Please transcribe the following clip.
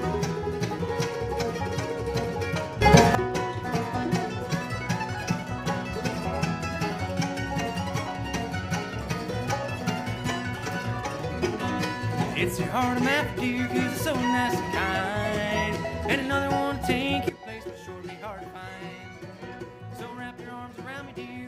It's your heart I'm after you, cause it's so nice and kind. And another one to take your place will sure be hard to find. So wrap your arms around me, dear, and be